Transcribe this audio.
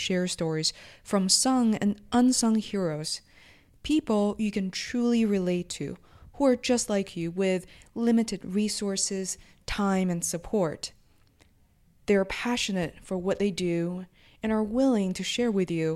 share stories from sung and unsung heroes, people you can truly relate to who are just like you with limited resources, time, and support. They're passionate for what they do and are willing to share with you